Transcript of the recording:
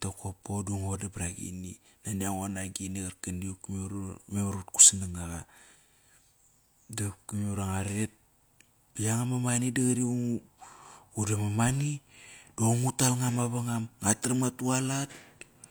e Kokopo da ngu vodabragini naniango nagini qarkani qopki memar iva memar vat ku sanangaqa. Dopki memar iva nga ret. Ma money, di qoi ngu tal nga mavangam. Nga taram nga tualat,